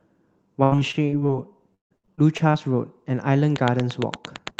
Wan Shih Road Leuchars Road and Island Gardens Walk